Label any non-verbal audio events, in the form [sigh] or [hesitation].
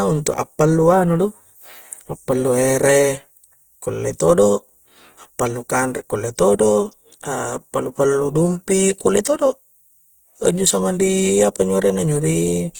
untuk appalu anua do, appalu ere kulle todo appalu kanre kulle todo [hesitation] pallu-pally dumpi kule todo injo samang diapa injo arenna injo